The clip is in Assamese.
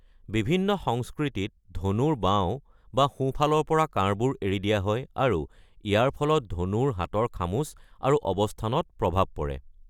বিভিন্ন সংস্কৃতিত ধনুৰ বাওঁ বা সোঁফালৰ পৰা কাঁড়বোৰ এৰি দিয়া হয় আৰু ইয়াৰ ফলত ধনুৰ হাতৰ খামুচ আৰু অৱস্থানত প্ৰভাৱ পৰে।